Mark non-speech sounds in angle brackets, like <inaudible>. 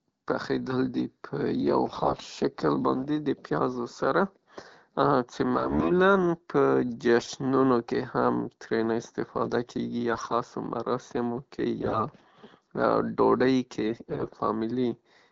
پخیدل دي په یو خاص شکل باندې د پیازو سره چه معمولاً په جشنونو کې هم ترېنه استفاده کیږي، یا خاصو مراسمو کې یا ډوډی کې <hesitation> فامیلي